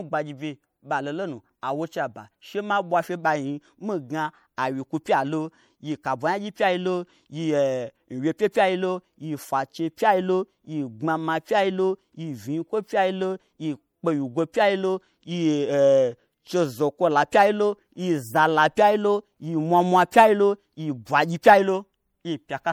gbagyi bye ɓa lolo nu awo chaba she ma ɓwa fye ɓa yi nyi migna awyikwu pya lo. yi kabwa nyagyi pyai lo. yi n wyepye pyai lo. yi n fwache pyai lo. yi n gbmama pyai lo. yi n vnyii kwo pyai lo. yi kpewyigwo pyai yi chezokwola pyai lo. yi zala pyai lo, yi mwamwa pyai lo. yi bwagyi pyai lo. yi nyi pyakasai